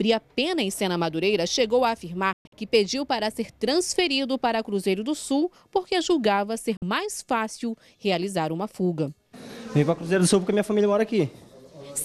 pena em Sena Madureira, chegou a afirmar que pediu para ser transferido para Cruzeiro do Sul porque julgava ser mais fácil realizar uma fuga. Vim para Cruzeiro do Sul porque minha família mora aqui.